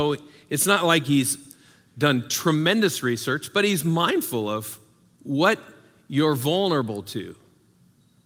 it's not like he's done tremendous research, but he's mindful of what you're vulnerable to,